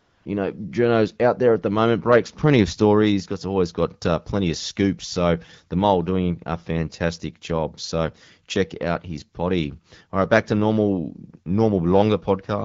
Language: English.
You know, journos out there at the moment breaks plenty of stories. Got always got uh, plenty of scoops. So the mole doing a fantastic job. So check out his potty. All right, back to normal, normal longer podcast